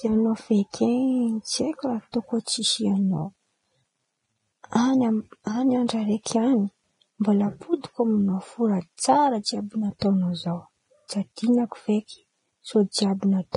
an̈ao feky e tsy aiko raha ataoko koa tsisy an̈ao an̈y-an̈y andra raiky an̈y mbola ampodiko amin̈ao fo tsara jiàby nataon̈ao zaho tsy adin̈ako feky soa jiàby